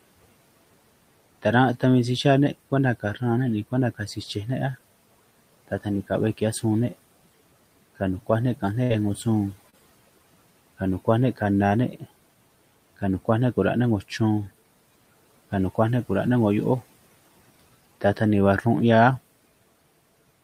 taran tan bin si cha ne' kwenta ka ran ne' kwenta ka sichej ne' áj, ta taj ni ka'be ki'hiaj sun ne' ka nukuaj ne' ka'anj riñan 'ngo sun ka nukuaj ne' kana ne' ka nukuaj ne' kura' ne' 'ngo chun, ka nukuaj ne' kura' ne' 'ngo hio'ój ta taj ni ba run' 'hia áj.